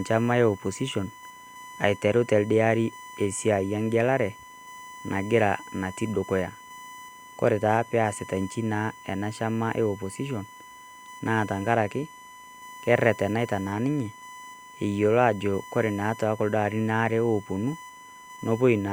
enchama e opposition aiteru telde ari esiai eng'elare nagira natii dukuya. Ore naa peasita inchi naa ena shama e opposition naa tenkaraki kereteneta naa ninye, eyiolo ajo ore too kuldo arin waare opuonu nepuoi